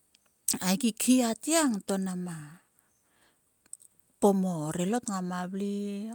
A gik atgiang to na ma kpom o relot ngama vle